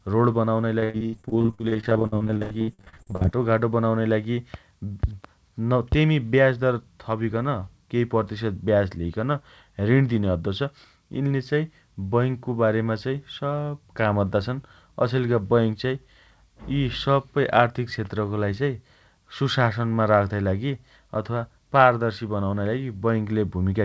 रोड बनाउनाइ लागि पुल पुलैसा बनाउनाइ लागि बाटोघाटो बनाउनाइ लागि न तेइमी ब्याजदर थपिकन केइ प्रतिशत ब्याज लिइकन ऋण दिने अद्दोछ । यिन्ले चाइ बैंकको बारेमा चाइ सब काम अद्दा छन् । अछेलका बैंक यी सबै आर्थिक क्षेत्रका लागि चाइ सशासनमा राख्ताइ लागि अथवा पारदर्शी बनाउनाइ लागि बैंकले भूमिका